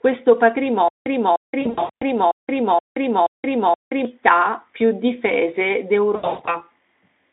Questo patrimonio città più difese d'Europa.